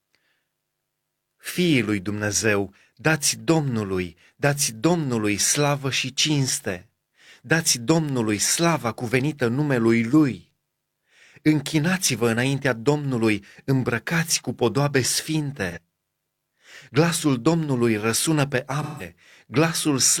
Fiii lui Dumnezeu, dați Domnului, dați Domnului slavă și cinste, dați Domnului slava cuvenită numelui Lui. Închinați-vă înaintea Domnului, îmbrăcați cu podoabe sfinte. Glasul Domnului răsună pe ape, glasul